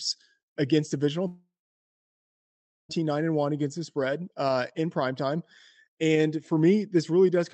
against divisional 14 9 and 1 against the spread uh, in primetime. And for me, this really does